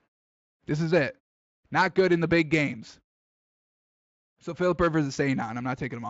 This is it. Not good in the big games. So Philip Rivers is staying on. I'm not taking him